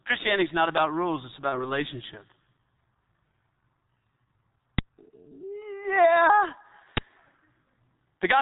Christianity is not about rules, it's about relationship. Yeah, the gospel